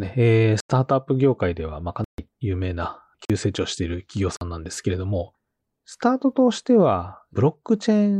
ね、えー、スタートアップ業界では、まあ、かり有名な急成長している企業さんなんですけれども、スタートとしては、ブロックチェ